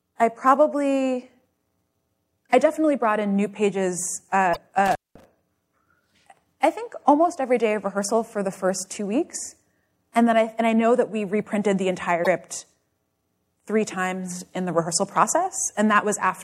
I probably I definitely brought in new pages. Uh, I think almost every day of rehearsal for the first two weeks, and then I and I know that we reprinted the entire script three times in the rehearsal process, and that was